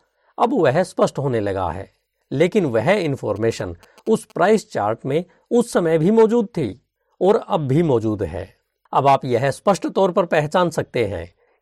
अब वह स्पष्ट होने लगा है लेकिन वह इंफॉर्मेशन उस प्राइस चार्ट में उस समय भी मौजूद थी और अब भी मौजूद है अब आप यह स्पष्ट तौर पर पहचान सकते हैं